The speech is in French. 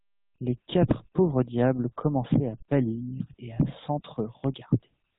Les quatre pauvres diables commençaient à pâlir et à s’entre-regarder.